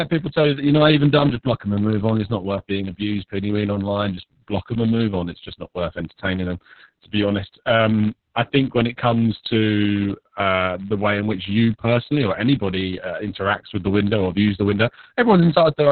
let people tell you that you're naive and dumb. Just block them and move on. It's not worth being abused, pinwheeling online. Just block them and move on. It's just not worth entertaining them, to be honest. Um, I think when it comes to uh, the way in which you personally or anybody uh, interacts with the window or views the window, everyone's entitled to their